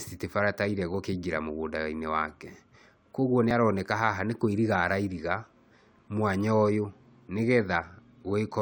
citigĩbataire gũkĩingĩra mũgũnda-inĩ wake. Kũoguo nĩaroneka haha nĩkũiriga arairiga mwanya ũyũ nĩ getha gũgĩkorwo